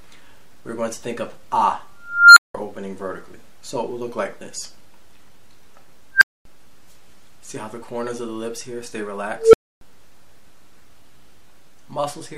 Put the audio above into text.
We're going to think of ah we're opening vertically. So it will look like this. See how the corners of the lips here stay relaxed? Muscles here